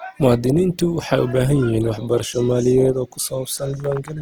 Muwaadiniintu waxay u baahan yihiin waxbarasho maaliyadeed oo ku saabsan diiwaangelinta.